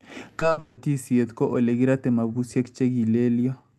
Kaabratisyeet ko ole kiratee maabusyeek che kileelyo